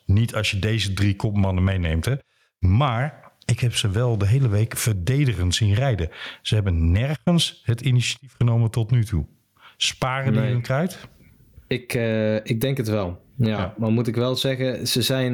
niet als je deze drie kopmannen meeneemt. Hè. Maar ik heb ze wel de hele week verdedigend zien rijden. Ze hebben nergens het initiatief genomen tot nu toe. Sparen die hun kruid? Ik, eh, ik denk het wel. Ja, maar moet ik wel zeggen, ze zijn,